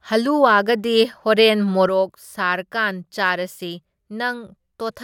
ꯍꯜꯂꯨꯋꯥꯒꯗꯤ ꯍꯣꯔꯦꯟ ꯃꯣꯔꯣꯛ ꯁꯥꯔꯀꯥꯟ ꯆꯥꯔꯁꯤ, ꯅꯪ